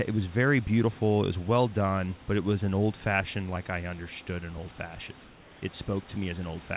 it was very beautiful. It was well done, but it was an old fashioned, like I understood an old fashioned. It spoke to me as an old